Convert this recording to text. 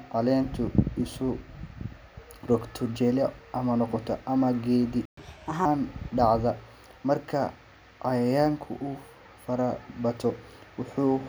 dacda, wuxuu